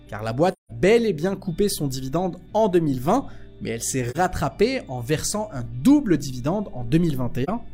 car la boîte bel et bien coupé son dividende en 2020, mais elle s'est rattrapée en versant un double dividende en 2021,